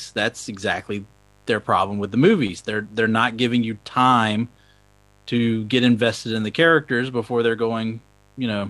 that's exactly their problem with the movies. They're they're not giving you time to get invested in the characters before they're going, you know,